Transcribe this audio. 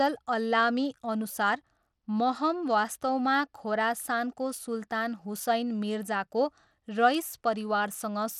अल्लामीअनुसार महम वास्तवमा खोरासानको सुल्तान हुसैन मिर्जाको रइस परिवारसँग